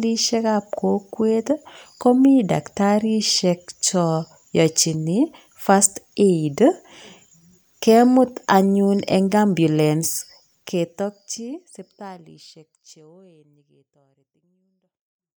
sipitalishekab kokwet ii, komi daktarisiek cho yochini first aid ii, kemut anyun eng ambulance ketokchi sipitalishek che ooen nyiketoret eng yundo.